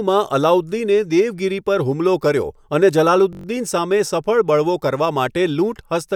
અલાઉદ્દીને દેવગિરી પર હુમલો કર્યો, અને જલાલુદ્દીન સામે સફળ બળવો કરવા માટે લૂંટ